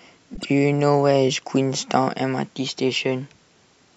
do you know where is Queenstown M R T Station